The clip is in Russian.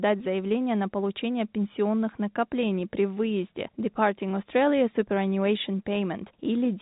подать заявление на получение пенсионных накоплений при выезде Departing Australia Superannuation Payment или